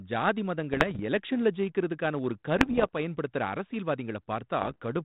ஜாதி மதங்கள எலக்ஷன்ல ஜெயிக்கிறதுக்கான ஒரு கருவியா பயன்படுத்துற அரசியல்வாதிங்கள பார்த்தா